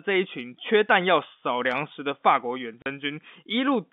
这一群缺弹药、少粮食的法国远征军，一路打